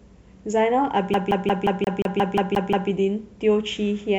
Zainal Abidin Teo Chee Hean